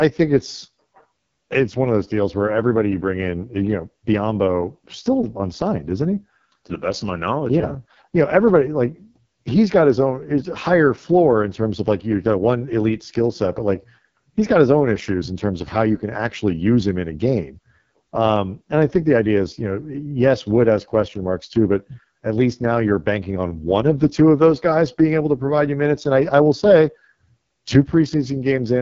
I think it's it's one of those deals where everybody you bring in, you know, Biyombo still unsigned, isn't he? To the best of my knowledge, yeah. yeah. You know, everybody like he's got his own his higher floor in terms of like you've got one elite skill set, but like he's got his own issues in terms of how you can actually use him in a game. Um, and I think the idea is, you know, yes, Wood has question marks too, but at least now you're banking on one of the two of those guys being able to provide you minutes. And I, I will say, two preseason games in,